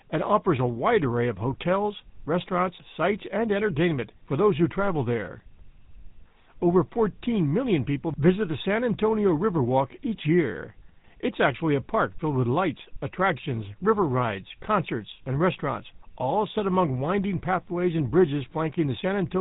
and offers a wide array of hotels, restaurants, sites, and entertainment for those who travel there. Over 14 million people visit the San Antonio Riverwalk each year, it's actually a park filled with lights, attractions, river rides, concerts, and restaurants, all set among winding pathways and bridges flanking the San Antonio